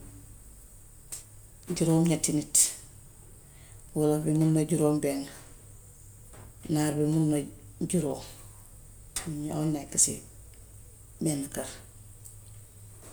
Juróom-ñetti nit wolof bi mun na juróom-benn, naar bi mun na juróom. Ñoo nekk si benn kër.